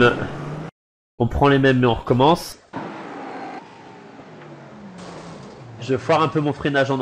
On prend les mêmes mais on recommence. Je foire un peu mon freinage en